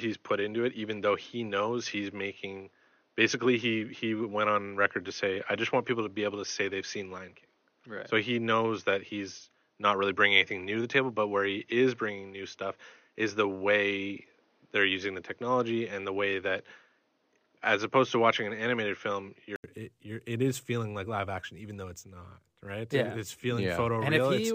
he's put into it, even though he knows he's making. Basically, he he went on record to say, "I just want people to be able to say they've seen Lion King." Right. So he knows that he's not really bringing anything new to the table, but where he is bringing new stuff is the way they're using the technology and the way that as opposed to watching an animated film, you're it, you're it is feeling like live action, even though it's not. Right? Yeah. It's feeling yeah. photoreal. And if he it's,